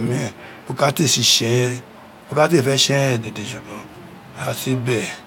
miren, bo ka te si tse eren bo ka te fe tse eren jubogho, da si be